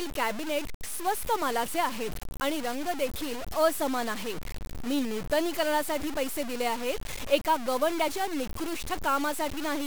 Cabinet स्वस्त मालाचे आहेत आणि रंग देखील असमान आहे. मी नूतनीकरणासाठी पैसे दिले आहेत, एका गवंड्याच्या निकृष्ट कामासाठी नाही!